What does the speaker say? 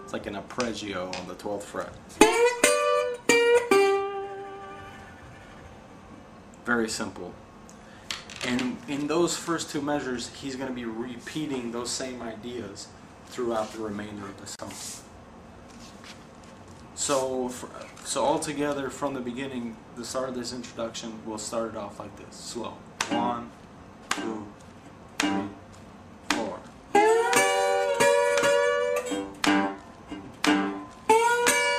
It's like an arpeggio on the 12th fret. Very simple. And in those first two measures, he's going to be repeating those same ideas throughout the remainder of the song. So, so altogether from the beginning, the start of this introduction, we'll start it off like this, slow. One, two,